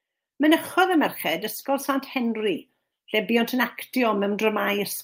Mynychodd y merched Ysgol Sant Henry, lle buont yn actio mewn dramâu